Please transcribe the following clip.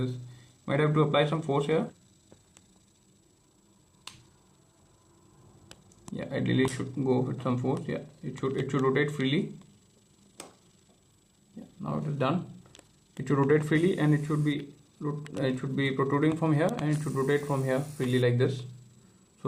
this. Might have to apply some force here. Yeah, ideally it should go with some force. Yeah, it should it should rotate freely yeah, now it is done it should rotate freely and it should be uh, it should be protruding from here and it should rotate from here freely like this so